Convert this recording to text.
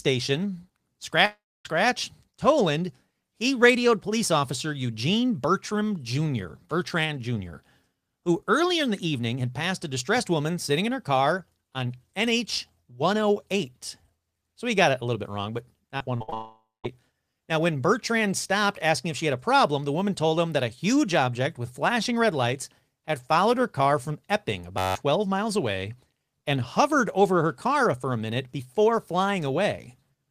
station, Scratch, Scratch? Toland, he radioed police officer Eugene Bertram Jr., Bertrand Jr., who earlier in the evening had passed a distressed woman sitting in her car on NH 108. So he got it a little bit wrong, but not 101, 108. Now, when Bertrand stopped asking if she had a problem, the woman told him that a huge object with flashing red lights had followed her car from Epping, about 12 miles away, and hovered over her car for a minute before flying away.